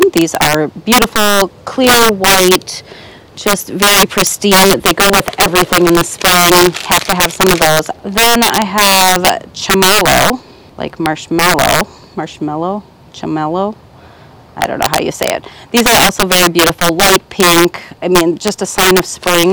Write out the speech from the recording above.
these are beautiful, clear white, just very pristine. They go with everything in the spring. Have to have some of those. Then I have Chamallow, like marshmallow, marshmallow, Chamallow. I don't know how you say it. These are also very beautiful, light pink. I mean, just a sign of spring.